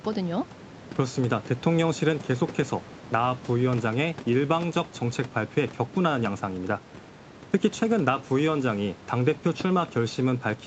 같거든요. 그렇습니다. 대통령실은 계속해서 나 부위원장의 일방적 정책 발표에 격분하는 양상입니다. 특히 최근 나 부위원장이 당대표 출마 결심은 밝히지